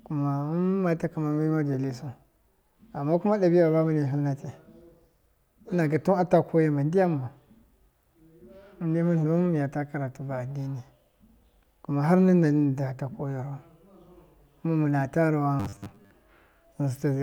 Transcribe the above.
kuma mɨn, mɨn ma takamammai majalisau, ama kuma ɗabi'a ba mɨne tluna ti, ɨna ga tɨn ata koyama ndyanma, mɨn dama miyata karatu ba addini kuma har nɨna mi ndata koyau, kuma mɨna ta rawa ghɨnsɨ